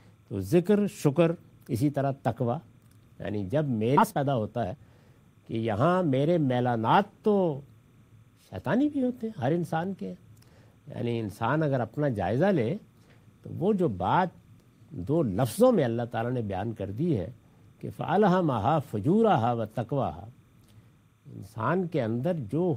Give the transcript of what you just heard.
तो ज़िक्र शुक्र इसी तरह तकवा यानी जब मेरे एहसास पैदा होता है कि यहाँ मेरे मैलानात तो शैतानी भी होते हैं हर इंसान के यानी इंसान अगर अपना जायज़ा ले तो वो जो बात दो लफ्ज़ों में अल्लाह ताला ने बयान कर दी है कि फ़ालहा महा फजूरा व तकवा हा इंसान के अंदर जो